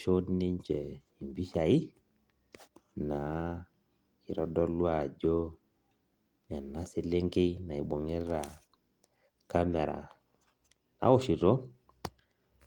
ninche mpishai itadolu ajo enaselenkei naibungita camera naoshito